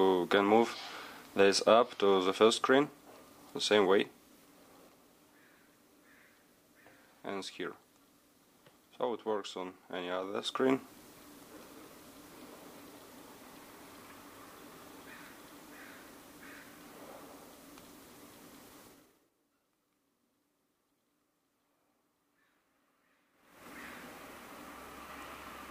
can move this up to the first screen the same way and here so it works on any other screen